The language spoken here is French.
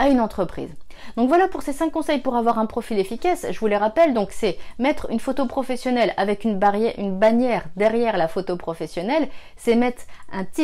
à une entreprise. Donc voilà pour ces 5 conseils pour avoir un profil efficace. Je vous les rappelle, donc c'est mettre une photo professionnelle avec une, barrière, une bannière derrière la photo professionnelle, c'est mettre un